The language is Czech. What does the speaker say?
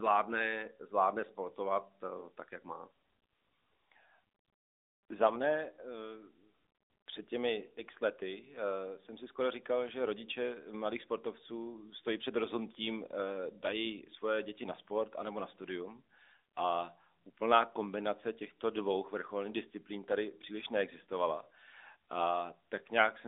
zvládne, zvládne sportovat eh, tak, jak má. Za mne eh, před těmi x lety jsem si skoro říkal, že rodiče mladých sportovců stojí před rozhodnutím, dají svoje děti na sport anebo na studium a úplná kombinace těchto dvou vrcholných disciplín tady příliš neexistovala. A tak nějak jsem